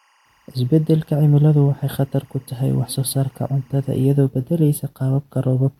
Isbeddelka cimiladu waxay khatar ku tahay wax soo saarka cuntada iyadoo beddeleysa qaababka roobabka.